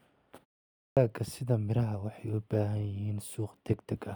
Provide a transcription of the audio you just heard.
Dalagga sida miraha waxay u baahan yihiin suuq degdeg ah.